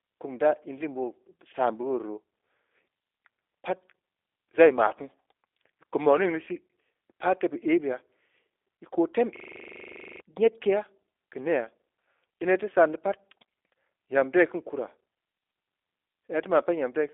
kum da inliin san tuu ruu woreu roo. pat zaa ii ma kunu, ii kum zong ning neh sih, ii pah tebeu aibeya. ii koo ten nyedkeya, keu neyha, inaa ii teu san deu pat, nyam dai keun kura. ina ii man deu nyam dai